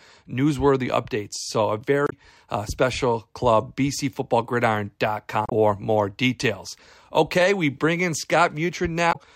newsworthy updates. So, a very uh, special club, bcfootballgridiron.com for more details. Okay, we bring in Scott Mutryn now.